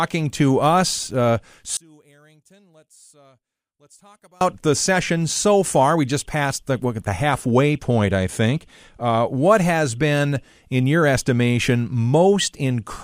talking to us, uh, Sue Errington. Let's uh, let's talk about the session so far. We just passed the, look at the halfway point, I think. Uh, what has been, in your estimation, most